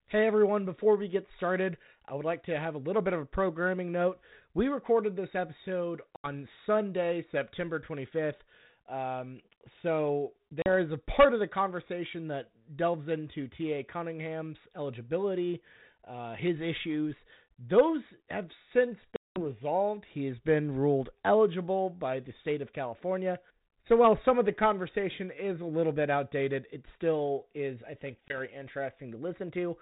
Hey everyone, before we get started, I would like to have a little bit of a programming note. We recorded this episode on Sunday, September 25th. Um, so there is a part of the conversation that delves into T.A. Cunningham's eligibility, uh, his issues. Those have since been resolved. He has been ruled eligible by the state of California. So while some of the conversation is a little bit outdated, it still is, I think, very interesting to listen to.